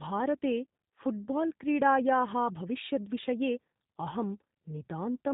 भारते फ़ुट्बाल्क्रीडायाः भविष्यद्विषये अहं नितान्तं